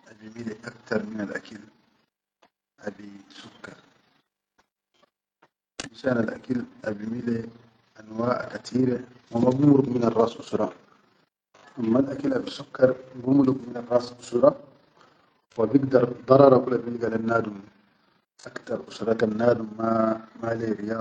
abi mile aktar miral akil abi sukkar, finshan al akil abi mile anwaʼa aktar, wa ma bimuruk minarres usura, ammal akil abi sukkar bimunk minarras usura, wa bigdar darara Kula bilga len nadum aktar usura kan nadum ma leyya riyada